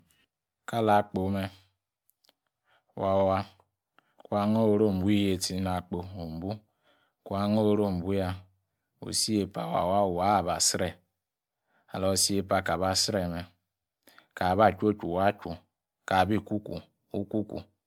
Kali akpo- me, wa wa'kw angoor korw o'bu iyetsi na akpo wumbu kun angoor korw ombuya wwsi yiepa awa ba sre. Alawo isi yiepa akabar sre me. ka ba chochw wa chu, ka bi cocu’